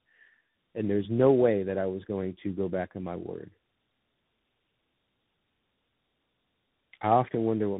and there's no way that I was going to go back on my word. I often wonder what